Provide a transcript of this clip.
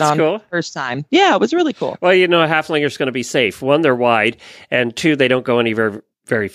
on cool. first time. Yeah, it was really cool. Well, you know, a Haflinger's going to be safe. One, they're wide, and two, they don't go anywhere very